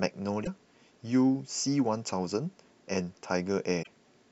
Magnolia you C one thousand and TigerAir